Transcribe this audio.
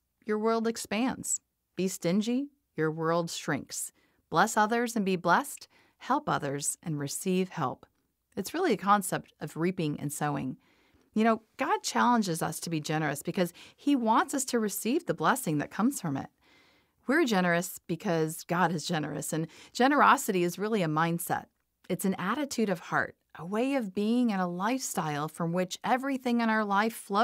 your world expands. Be stingy, your world shrinks. Bless others and be blessed. Help others and receive help. It's really a concept of reaping and sowing. You know, God challenges us to be generous because He wants us to receive the blessing that comes from it. We're generous because God is generous, and generosity is really a mindset. It's an attitude of heart, a way of being, and a lifestyle from which everything in our life